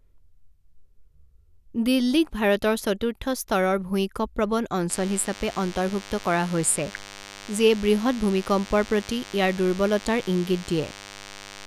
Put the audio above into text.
দিল্লীক ভাৰতৰ চতুৰ্থ স্তৰৰ ভূঁইকঁপ প্ৰৱণ অঞ্চল হিচাপে অন্তৰ্ভুক্ত কৰা হৈছে যিয়ে বৃহৎ ভূমিকম্পৰ প্ৰতি ইয়াৰ দুৰ্বলতাৰ ইংগিত দিয়ে।